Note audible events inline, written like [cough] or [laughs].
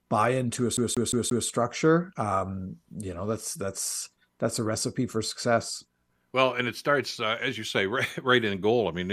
buy into a structure um, you know that's that's that's a recipe for success. Well, and it starts, uh, as you say, right, [laughs] right, in goal. I mean,